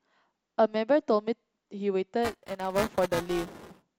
a member told me he waited an hour for the lift